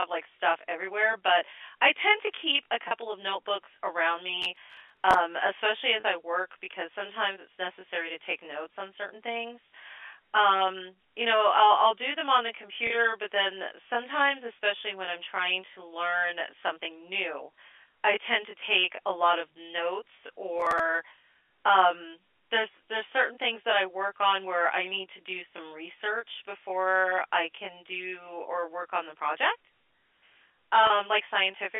like stuff everywhere, but I tend to keep a couple of notebooks around me, um, especially as I work, because sometimes it's necessary to take notes on certain things. Um, you know, I'll, I'll do them on the computer, but then sometimes, especially when I'm trying to learn something new, I tend to take a lot of notes or um, there's there's certain things that I work on where I need to do some research before I can do or work on the project. Um, like scientific